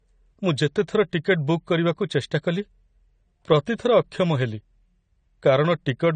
ମୁଁ ଯେତେଥର ticket book କରିବାକୁ ଚେଷ୍ଟାକଲି ପ୍ରତିଥର ଅକ୍ଷମ ହେଲି, କାରଣ